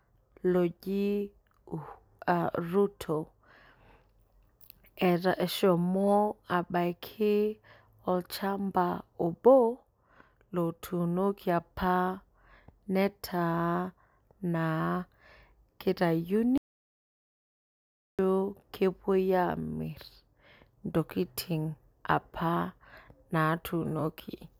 oji ruto eshomo abaki olchamba Obo otuunoki apa netaa litauni kepuoi amir ntokitin apa natuunoki